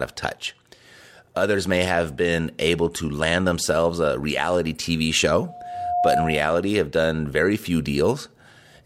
of touch. Others may have been able to land themselves a reality TV show, but in reality have done very few deals